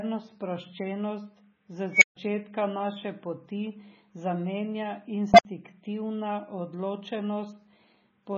sproščenost z začetka naše poti zamenja instinktivna odločenost